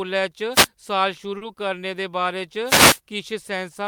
स्कूलै च साल शुरू करने दे बारे च किश सैंसा